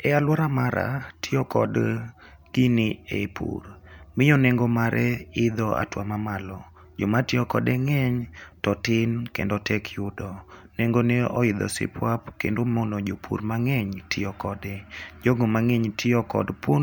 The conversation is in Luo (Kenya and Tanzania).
e alwora mara tiyo kod gini ei pur, miyo nengo mare idho e hatua mamalo. Jomatiyo kode ng'eny, to otin kendo tek yudo. Nengone oidho sipwap kendo mono jopur mang'eny tiyo kode. Jogo mang'eny tiyo kod punda,